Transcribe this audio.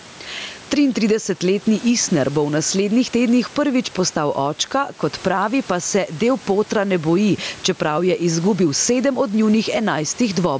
Triintridesetletni Isner bo v naslednjih tednih prvič postal očka, kot pravi, pa se del Potra ne boji, čeprav je izgubil sedem od njunih enajstih